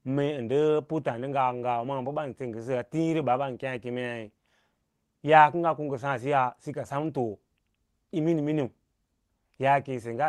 mee ndə bə puttǎǎdiwe ngawa ban senggesə a tííirí ɓa ɓan kěě a lěěneii yaa kə nga ko ngə sǎǎ siya sika samto yi minimini yaake yi sengge